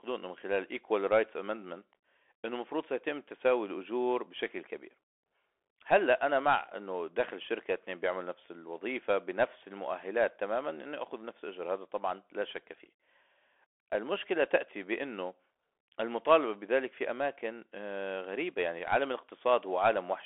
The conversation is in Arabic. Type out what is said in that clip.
انه من خلال ايكوال رايتس امندمنت انه المفروض سيتم تساوي الاجور بشكل كبير هلا انا مع انه داخل شركه اثنين بيعمل نفس الوظيفه بنفس المؤهلات تماما انه اخذ نفس الاجر هذا طبعا لا شك فيه المشكله تاتي بانه المطالبه بذلك في اماكن آه، غريبه يعني عالم الاقتصاد هو عالم